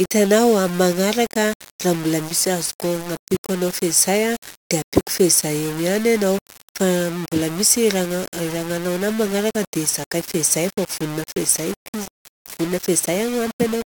Itanao amin'ny magnaraka a, raha mbola misy azoko agnampiko anao fezay a, dia ampiko fezay eo ihany anao, fa mbola misy eragnanao anahy amin'ny magnaraka dia zakay fezay fa vognona fezay ty, fognona fezay agnampy anao